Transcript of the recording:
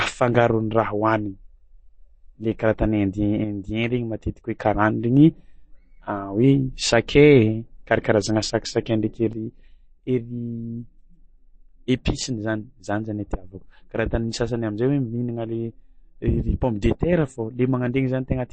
afangaron'ny raha hohanigny le karaha tany indien indien regny matetiky hoe karana regny hoe sakay karakarazagna sakasakay ndraiky ery ery episiny zany, zany zany itiavako, karaha tany misasany amin-jay hoe mihinagna le iry pomme de terre fao le magnan-dregny zany tegna